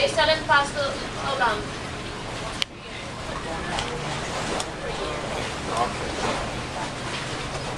you started pasta around